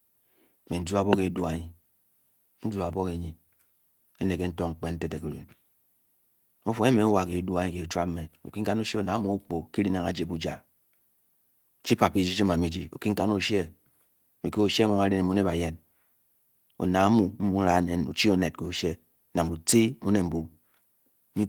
me. oʒu abuó ke n'tung g'pen' te'te' kivan ofu ke'me wa ke'eduu anyi ke chiwap me' o-ki-kaii o-shea onet a'mu'okpu kiryi nang aje bujan. o'net a'mu chi-papa eji chi mama eji o'kin-kan o-shee onet a'mu nang bull mu'ne-mu nyi